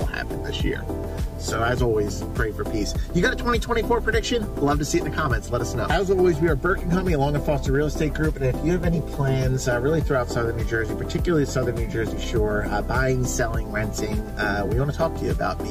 happen this year. So as always, pray for peace. You got a 2024 prediction? Love to see it in the comments. Let us know. As always, we are Burke and Company, along with Foster Real Estate Group. And if you have any plans, uh, really throughout Southern New Jersey, particularly Southern New Jersey Shore, uh, buying, selling, renting, uh, we want to talk to you about